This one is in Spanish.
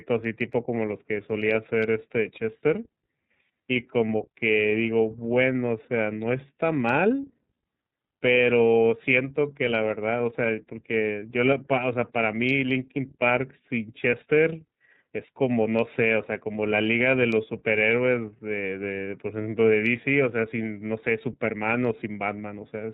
así tipo como los que solía hacer este Chester. Y como que digo, bueno, o sea, no está mal pero siento que la verdad, o sea, porque yo la, pa- o sea, para mí Linkin Park sin Chester es como, no sé, o sea, como la liga de los superhéroes de, de, por ejemplo, de DC, o sea, sin, no sé, Superman o sin Batman, o sea,